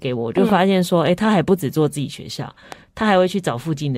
给我。就发现说，哎，他还不止做自己学校，他还会去找附近的